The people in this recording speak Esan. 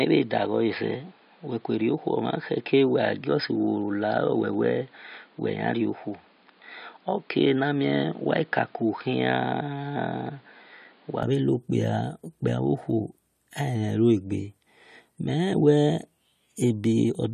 bhe do ghole se wek kue rio khuo omhan kheke wel gha jusi lai wel wel wel yan rio khuo oke namie wa ghi ka ko khian ako leluo gbe mel wel ebe no